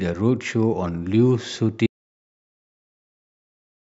a roadshow on Lu Suitin